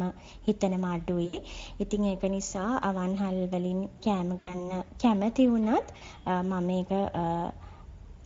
හිතනවා අඩුයි. ඉතින් ඒක නිසා අවන්හල් වලින් කෑම කැමති වුණත් මම ඒක